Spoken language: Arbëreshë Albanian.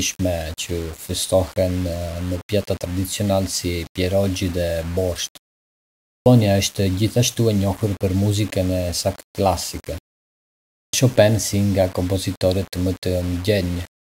rëndësishme që festohen me pjata tradicionale si pierogi dhe borscht. Polonia është gjithashtu e njohur për muzikën e saj klasike, Chopin si një nga kompozitorët më të mëdhenj.